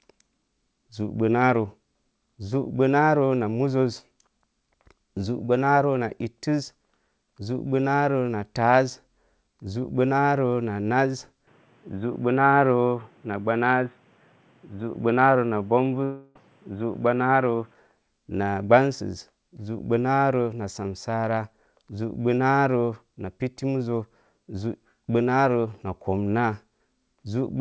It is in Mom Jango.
zu gbanaro na muzo, zu gbanaro na ittē, zu gbanaro na taaz, zu gbanaro na naaz, zu gbamaro na gbanaz, zu gbanaro na bambuz, zu gbunaro na gbansa, zu gbanaro na samsaara, zu gbanaro na piti muz zu gbanaro na komna, zu